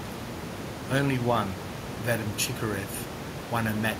Only one, Vadim Chikarev, won a match